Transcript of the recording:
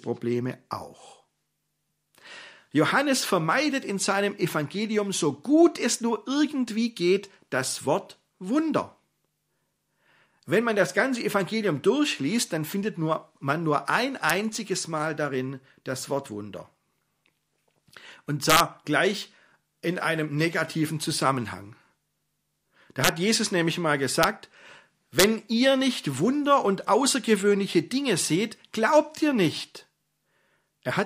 Probleme auch. Johannes vermeidet in seinem Evangelium so gut es nur irgendwie geht das Wort Wunder. Wenn man das ganze Evangelium durchliest, dann findet nur, man nur ein einziges Mal darin das Wort Wunder. Und zwar gleich in einem negativen Zusammenhang. Da hat Jesus nämlich mal gesagt, wenn ihr nicht Wunder und außergewöhnliche Dinge seht, glaubt ihr nicht. Er hat